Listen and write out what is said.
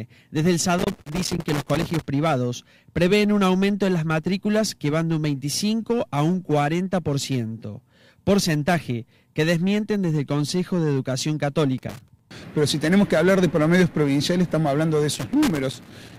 desde el SADOP dicen que los colegios privados prevén un aumento en las matrículas que van de un 25 a un 40%, porcentaje que desmienten desde el Consejo de Educación Católica. Pero si tenemos que hablar de promedios provinciales, estamos hablando de esos números,